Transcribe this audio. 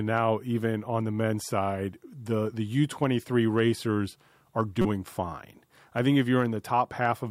now even on the men's side, the the U23 racers are doing fine. I think if you're in the top half of